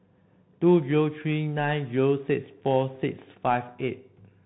two zero three nine zero six four six five eight